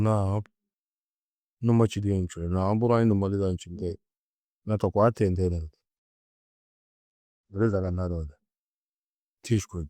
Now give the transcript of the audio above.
gunnoo aũ numo čîdie čudurunnú, aũ buroĩ numo lido ni čindi, yina to koa tiyindi ni, odu zaga nadoo ni, tîš kôi